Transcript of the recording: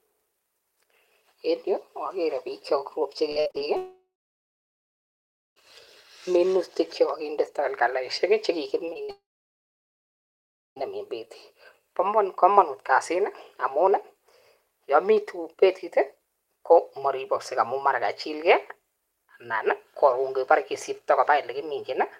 En yu okere biik chekokiropchi keetik minuutik chekokinde takalkalisiek. Chekikimin en beetit. Bo komonut kasini amun yon mi tuguuk betit I,ko moriboksei amun mara kachilgei, ana ko ingebore kisiptoo koba olekiminyiin